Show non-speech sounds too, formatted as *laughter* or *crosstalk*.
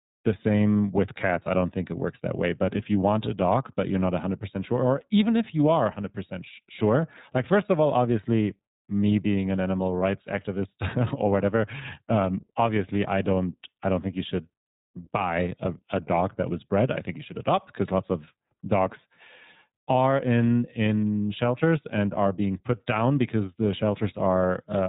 the same with cats. I don't think it works that way. But if you want a dog, but you're not 100% sure, or even if you are 100% sh- sure, like, first of all, obviously, me being an animal rights activist *laughs* or whatever, um, obviously, I don't, I don't think you should buy a, a dog that was bred. I think you should adopt because lots of dogs are in in shelters and are being put down because the shelters are uh,